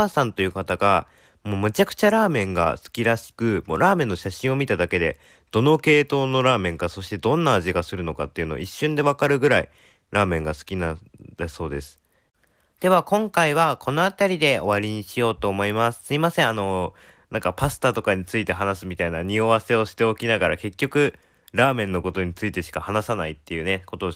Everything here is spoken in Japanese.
さんという方が、もうむちゃくちゃラーメンが好きらしく、もうラーメンの写真を見ただけで、どの系統のラーメンか、そしてどんな味がするのかっていうのを一瞬でわかるぐらい、ラーメンが好きなんだそうです。では今回はこの辺りで終わりにしようと思います。すいません、あのなんかパスタとかについて話すみたいな匂わせをしておきながら結局、ラーメンのことについてしか話さないっていうね、ことをし